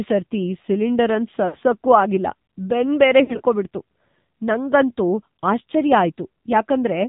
ಸರ್ತಿ ಸಿಲಿಂಡರ್ ಅನ್ನ ಸರ್ಸಕ್ಕೂ ಆಗಿಲ್ಲ ಬೆನ್ ಬೇರೆ ಹಿಡ್ಕೋ ಬಿಡ್ತು. ನಂಗಂತೂ ಆಶ್ಚರ್ಯ ಆಯ್ತು ಯಾಕಂದ್ರೆ